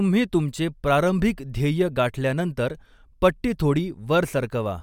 तुम्ही तुमचे प्रारंभिक ध्येय गाठल्यानंतर, पट्टी थोडी वर सरकवा.